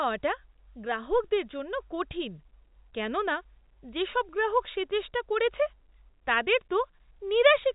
পাওয়াটা গ্রাহকদের জন্য কঠিন, কেননা যেসব গ্রাহক সে চেষ্টা করেছে, তাদের তো নিরাশই